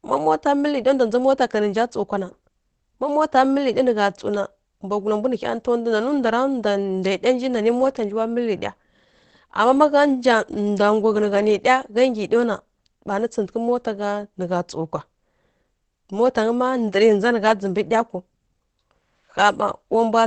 má mota mǝlǝ ɗya ndwa ndza mota kǝn nǝ nja tsǝw kwa na, ma mota mǝlǝ ɗya nǝ gha tsǝw kwa na, nǝ mbwa ntǝ nto ndwi, nǝw mota nji wa mǝlǝ ɗya nanǝ ndwara wa mota nja mǝlǝ ɗya, ama magha nja ndwa nggu ghǝnǝ gha nǝ ɗya na, gha nggyi ɗyaw na ɓa na tsǝghǝghǝ mota gha nǝ gha tsǝw kwa. Motangǝ ma ndǝrǝ ndza nǝ gha ndzǝmbǝ ɗya kwaw, ƙha mma wa mbwa